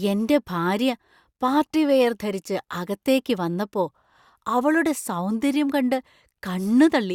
എന്‍റെ ഭാര്യ പാർട്ടിവെയര്‍ ധരിച്ച് അകത്തേക്ക് വന്നപ്പോ , അവളുടെ സൗന്ദര്യം കണ്ടു കണ്ണു തള്ളി.